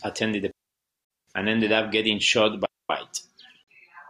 attended the and ended up getting shot by White.